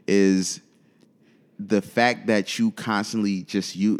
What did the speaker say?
is the fact that you constantly just use